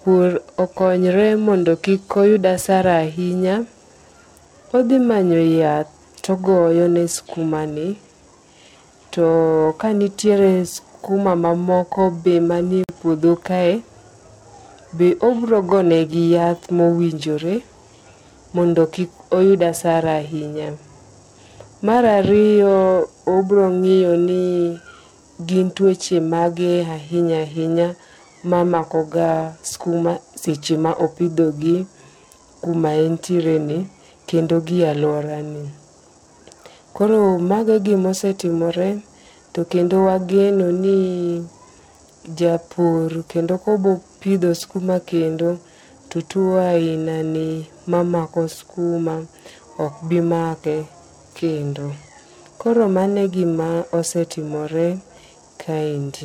japur okonyre mondo kik oyud hasara ahinya odhimanyo yath to ogoyo ne skumani to kanitiere skuma mamoko be manie e puotho kae be obirogonegi yath ma owinjore mondo kik oyud hasara ahinya. Mar ariyo obrongi'yo ni gin tuoche mage ahinya ahinya ma makoga skuma seche ma opithogi kuma en tiereni kendo gi aluorani, koro mago e gima osetimore kendo wageno ni japur kendo kopitho skuma kendo to tuo ahinani mamako skuma ok bimake kendo koro mago e gima osetimore kaendi